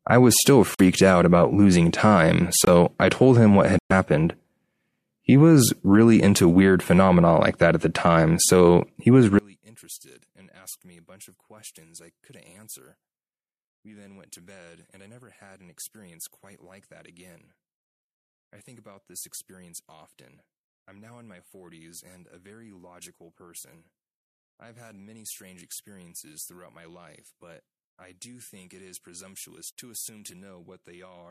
I was still freaked out about losing time, so I told him what had happened he was really into weird phenomena like that at the time, so he was really interested and asked me a bunch of questions I couldn't answer. We then went to bed, and I never had an experience quite like that again. I think about this experience often. I'm now in my 40s and a very logical person. I've had many strange experiences throughout my life, but I do think it is presumptuous to assume to know what they are